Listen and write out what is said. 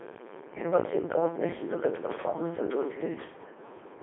and what's important is to look at the performance of those lifts